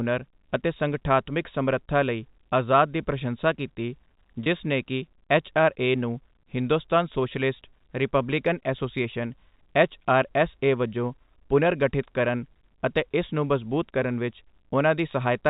ਹੁਨਰ ਅਤੇ ਸੰਗਠਨਾਤਮਿਕ ਸਮਰੱਥਾ ਲਈ ਆਜ਼ਾਦ ਦੀ ਪ੍ਰਸ਼ੰਸਾ ਕੀਤੀ ਜਿਸ ਨੇ ਕਿ ਐੱਚ ਆਰ ਏ ਨੂੰ Hindustan socialist republican association H R S A ਵਜੋਂ ਪੁਨਰਗਠਿਤ ਕਰਨ ਅਤੇ ਇਸ ਨੂੰ ਮਜ਼ਬੂਤ ਕਰਨ ਵਿੱਚ ਉਨ੍ਹਾਂ ਦੀ ਸਹਾਇਤਾ